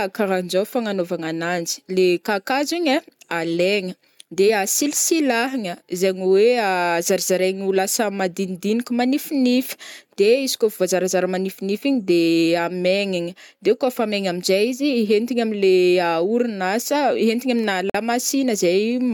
karahan'jao fogna anaovagna ananjy le kakazo igny ai alaigna de a-silasilahagna zegny hoe zarazaraigna ho lasa madinidiniky manifinify de izy kaofa voazarazara manifinify igny de amaigniny de kaofa maigna amin'jay izy ihentigna am'le orinasa ihentigna aminà lamasina zay